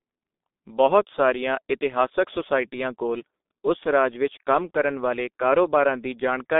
ਬਹੁਤ ਸਾਰੀਆਂ ਇਤਿਹਾਸਕ ਸੁਸਾਇਟੀਆਂ ਕੋਲ ਉਸ ਰਾਜ ਵਿੱਚ ਕੰਮ ਕਰਨ ਵਾਲੇ ਕਾਰੋਬਾਰਾਂ ਦੀ ਜਾਣਕਾਰੀ